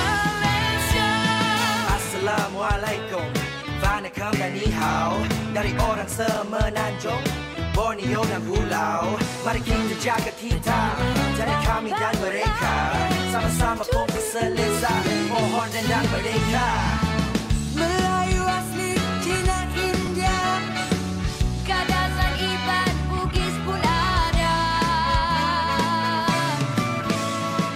dari orang semenanjung Borneo dan pulau Mari kita jaga kita Jadi kami dan mereka